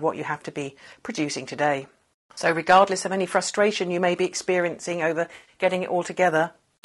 what you have to be producing today. So, regardless of any frustration you may be experiencing over getting it all together,